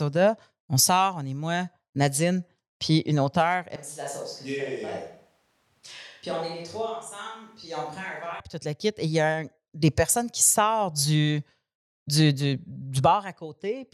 Soda. On sort, on est moi, Nadine, puis une auteure, MC La Sauce, que tu tu peut-être. Puis on est les trois ensemble, puis on prend un verre, puis tout le kit. Et il y a des personnes qui sortent du, du, du, bar à côté, puis